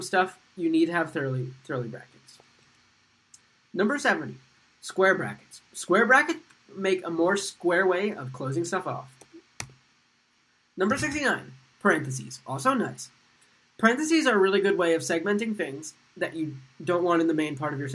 stuff, you need to have thoroughly, curly brackets. Number 70, square brackets. Square brackets make a more square way of closing stuff off. Number 69, parentheses, also nice. Parentheses are a really good way of segmenting things that you don't want in the main part of your